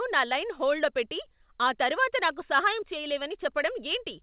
నా లైన్ హోల్డ్లో పెట్టి, ఆ తర్వాత నాకు సహాయం చేయలేవని చెప్పడం ఏంటి?